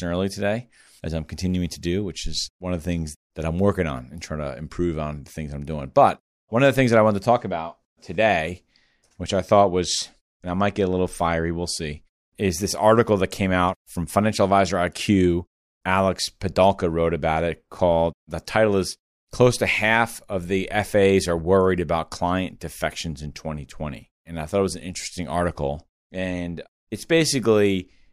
and early today, as I'm continuing to do, which is one of the things that I'm working on and trying to improve on the things I'm doing. But one of the things that I wanted to talk about today, which I thought was, and I might get a little fiery, we'll see, is this article that came out from Financial Advisor IQ. Alex Padalka wrote about it called, the title is Close to Half of the FAs Are Worried About Client Defections in 2020. And I thought it was an interesting article and it's basically